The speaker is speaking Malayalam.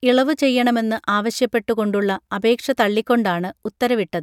ഇളവു ചെയ്യണമെന്ന് ആവശ്യപ്പെട്ടു കൊണ്ടുള്ള അപേക്ഷ തള്ളിക്കൊണ്ടാണ് ഉത്തരവിട്ടത്